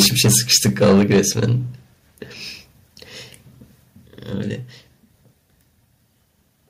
geçmişe sıkıştık kaldık resmen. Öyle.